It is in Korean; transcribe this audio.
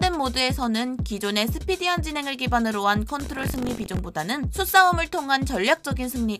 모드에서는 기존의 스피디한 진행을 기반으로 한 컨트롤 승리 비중보다는 수싸움을 통한 전략 전략적인 승리가